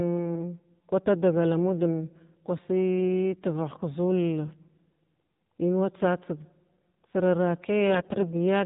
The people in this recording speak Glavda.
kn kwata dagalamudn kwasi tvh kʒulun in wa tsa tsg sra ra kai yatrbiya